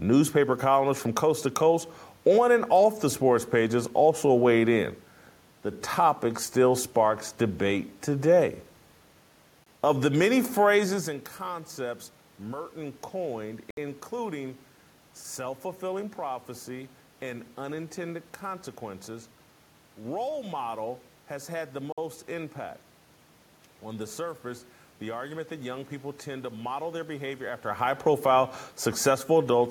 Newspaper columnists from coast to coast, on and off the sports pages, also weighed in. The topic still sparks debate today. Of the many phrases and concepts Merton coined, including self fulfilling prophecy, and unintended consequences, role model has had the most impact. On the surface, the argument that young people tend to model their behavior after high profile, successful adults